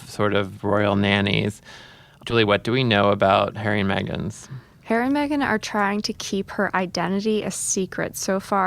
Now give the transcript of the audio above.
sort of royal nannies Julie, what do we know about Harry and Meghan's? Harry and Meghan are trying to keep her identity a secret. So